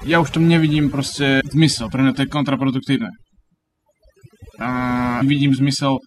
ja už tom nevidím proste zmysel, pre mňa to je kontraproduktívne. A vidím zmysel